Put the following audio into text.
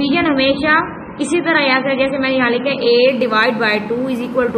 division हमेशा इसी तरह ऐसा है जैसे मैंने यहाँ लिखा है eight divide by two is equal